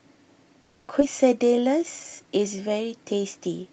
Quesadillas is very tasty